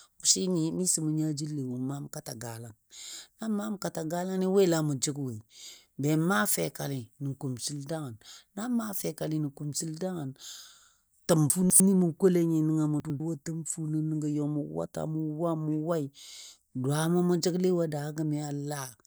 kʊsi nyi, miso mʊ nya jəlle mʊ maam kato galan. Na mamm kato galani, n we la mʊ jəg woi, be maa fɛkali nən kumsel dangən, nan maa fɛkali nən kumsel dangən təm fuuni mɔ kole nyi nəngɔ mʊ duwa təm fuunɔ nəngɔ yɔ mʊ wata mʊ wa mʊ wai, dwaamɔ mʊ jəgle wo daagɔ gəmi a la